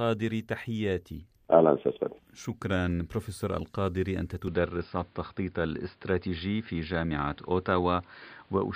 القادري تحياتي. اهلا استاذ شكرا بروفيسور القادري انت تدرس التخطيط الاستراتيجي في جامعه اوتاوا